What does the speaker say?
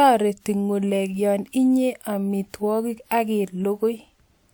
Tareti ng'ulek ya inyee amitwokik akilugui